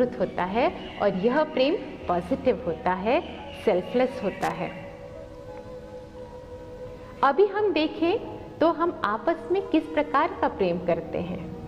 होता है और यह प्रेम पॉजिटिव होता है सेल्फलेस होता है अभी हम देखें तो हम आपस में किस प्रकार का प्रेम करते